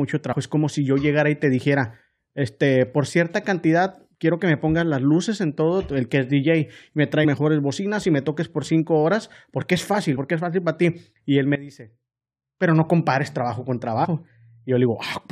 mucho trabajo. Es como si yo llegara y te dijera, este, por cierta cantidad, quiero que me pongas las luces en todo, el que es DJ, me traigas mejores bocinas y me toques por cinco horas, porque es fácil, porque es fácil para ti. Y él me dice, pero no compares trabajo con trabajo. Y yo le digo, ah,